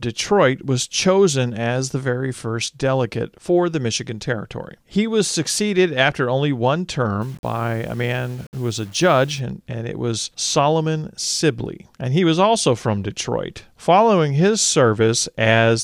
Detroit was chosen as the very first delegate for the Michigan Territory. He was succeeded after only one term by a man who was a judge, and, and it was Solomon Sibley. And he was also from Detroit. Following his service as